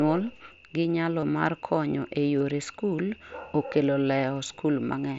gi nyalo mar konyo e yore skul okelo leo skul mang'eny